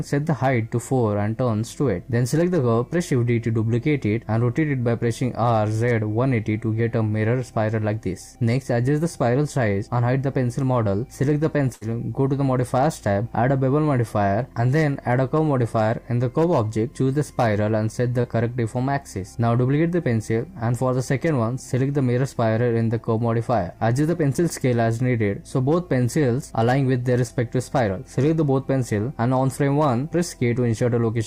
set the height to 4 and turns to 8. Then select the curve, press shift D to duplicate it and rotate it by pressing R, Z, 180 to get a mirror spiral like this. Next adjust the spiral size and hide hide the pencil model, select the pencil, go to the modifiers tab, add a bevel modifier and then add a curve modifier in the curve object, choose the spiral and set the correct deform axis. Now duplicate the pencil and for the second one, select the mirror spiral in the curve modifier. Adjust the pencil scale as needed so both pencils align with their respective spiral. Select the both pencil and on frame 1, press K to insert a location